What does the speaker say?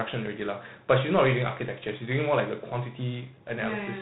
construction already lah but she's not really an architecture she's doing more like a quantity analysis